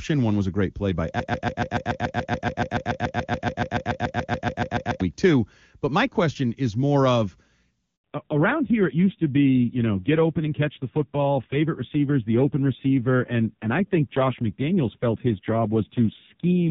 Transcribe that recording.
One was a great play by week two. But my question is more of around here. It used to be you know get open and catch the football. Favorite receivers, the open receiver, and and I think Josh McDaniels felt his job was to scheme